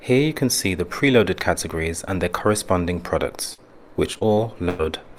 Here you can see the preloaded categories and their corresponding products, which all load